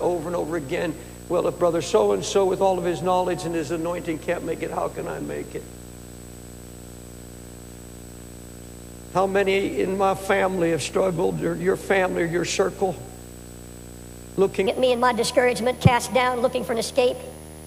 over and over again. Well, if brother so and so, with all of his knowledge and his anointing, can't make it, how can I make it? How many in my family have struggled, or your family, or your circle, looking at me in my discouragement, cast down, looking for an escape